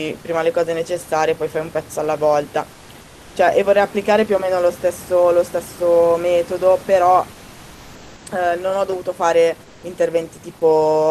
prima le cose necessarie, poi fai un pezzo alla volta. Cioè, e vorrei applicare più o meno lo stesso, lo stesso metodo, però eh, non ho dovuto fare interventi tipo